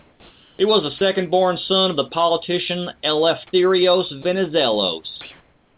He was the second-born son of the politician Eleftherios Venizelos.